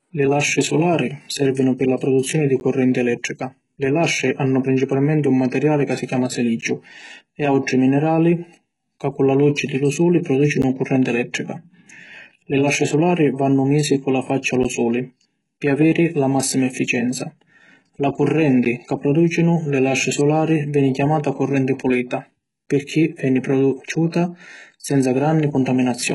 Li lastri sulari servinu pi la produzioni di currenti elettrica. Li lastri hannu principalmenti un materiali ca si chiama Siliciu e autri minerali ca cu la luci di lu suli producinu currenti elettrica. Li lastri sulari vannu misi cu la facci a lu suli pi aviri la massima efficienza. La currenti ca producinu li lastri sulari veni chiamata currenti pulita pirchì veni produciuta senza granni cuntaminazioni.